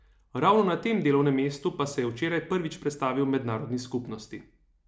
Ravno na tem delovnem mestu pa se je včeraj prvič predstavil mednarodni skupnosti.